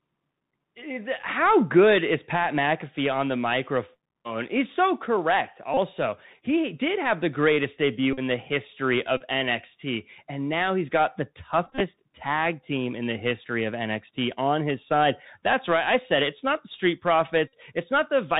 How good is Pat McAfee on the microphone? is so correct. Also, he did have the greatest debut in the history of NXT, and now he's got the toughest tag team in the history of NXT on his side. That's right. I said it. It's not the Street Profits, it's not the